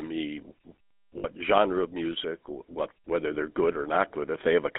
me what genre of music, what whether they're good or not good. If they have a